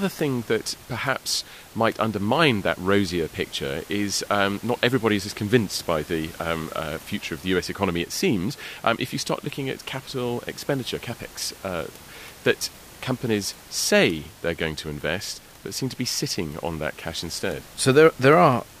other thing that perhaps might undermine that rosier picture is um, not everybody is as convinced by the um, uh, future of the US economy, it seems. Um, if you start looking at capital expenditure, capex, uh, that companies say they're going to invest, but seem to be sitting on that cash instead. So there, there are